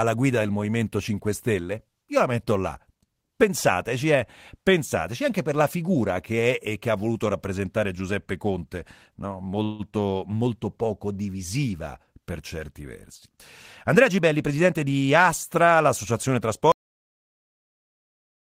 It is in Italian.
alla guida del Movimento 5 Stelle? Io la metto là, Pensateci, eh, pensateci, anche per la figura che è e che ha voluto rappresentare Giuseppe Conte, no? molto, molto poco divisiva per certi versi. Andrea Gibelli, presidente di Astra, l'associazione trasporti,